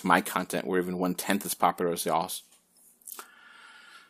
my content were even one tenth as popular as y'all's.